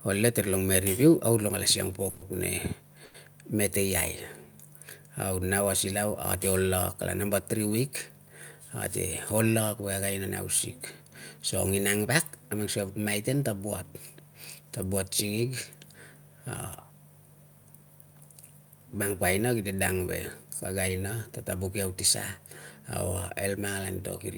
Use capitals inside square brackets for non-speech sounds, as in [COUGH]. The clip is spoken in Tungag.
ol le ni rilong me review le rilong la siang pok ane meteiai, au nau a silau ate ol lakak. Ate namba three week ate ol lakak ve kag aina nei hausik. So nginang vak, a mang sikei a vuk maiten ta buat, ta buat singig [HESITATION] mang po aina kite dang ve kag aina ta, ta buk iau ti sa? Au a elma ta antok